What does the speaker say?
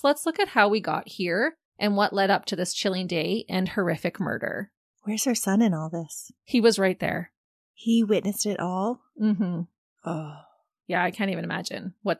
let's look at how we got here and what led up to this chilling day and horrific murder. Where's her son in all this? He was right there. He witnessed it all? Mm hmm. Oh. Yeah, I can't even imagine what